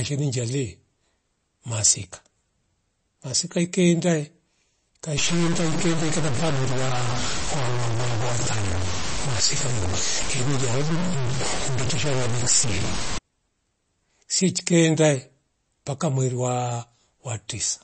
shiri njiare masika masika ikaenda kasheenda ikaenda ikaenda mpaka mweru wa- wa- wa- wa- wa- watano masika yo keni njiaoli mh ndochisha wanikisie sie chikeenda mpaka mweru wa tisa